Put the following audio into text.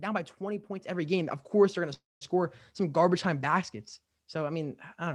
down by 20 points every game. Of course, they're going to score some garbage time baskets. So, I mean, I